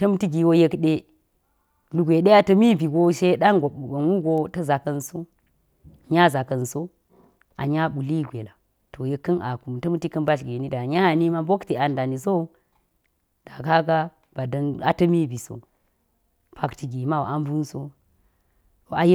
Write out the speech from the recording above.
ta̱mti gi wo yek ɗe lugwe ɗe a ta̱mi bi go sheɗan goɓa̱n wugo ta̱ zaka̱n so, nya zaka̱n so a nya ɓuli gwel to yeka̱n a kum ta̱mti ka̱ mbadl gini da nya a nima mbokti ang dani sowu da kaga ba da̱n a ta̱mi bi so, pakti gi ma wu mbun so. a